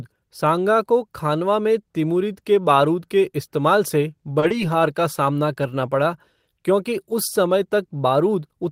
सांगा को खानवा में तिमुरिद के बारूद के इस्तेमाल से बड़ी हार का सामना करना पड़ा, क्योंकि उस समय तक बारूद